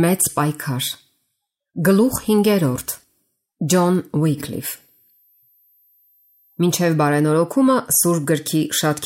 Մեծ պայքար։ Գլուխ 5-րդ։ Ջոն Ուիքլիֆ։ Մինչև բարենորոքումը Սուրբ գրքի շատ